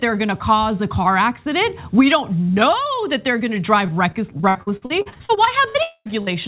they're gonna cause a car accident. We don't know that they're gonna drive recklessly. So why have any regulations